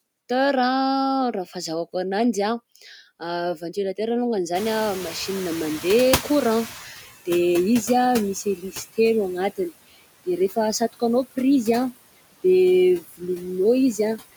anh raha fahazahaoko ananjy anh ventilateur alongany izany anh de machine mandeha courant, de izy anh misy hélice telo agnatiny, de rehefa asatokanao prizy anh de velominao izy anh